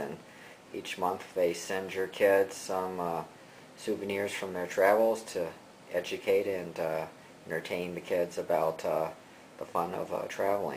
And each month they send your kids some uh, souvenirs from their travels to educate and uh, entertain the kids about uh, the fun of uh, traveling.